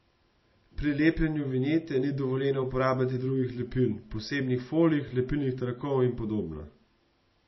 Pri lepljenju vinjete ni dovoljeno uporabljati drugih lepil, posebnih folij, lepilnih trakov in podobno.